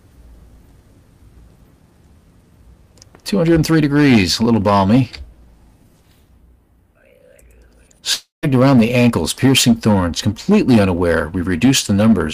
203 degrees. A little balmy. Snagged around the ankles, piercing thorns. Completely unaware. We reduced the numbers,